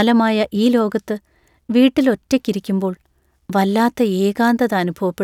വിശാലമായ ഈ ലോകത്ത് വീട്ടിൽ ഒറ്റയ്ക്കിരിക്കുമ്പോൾ വല്ലാത്ത ഏകാന്തത അനുഭവപ്പെടുന്നു.